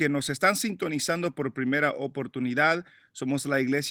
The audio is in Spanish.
que nos están sintonizando por primera oportunidad, somos la Iglesia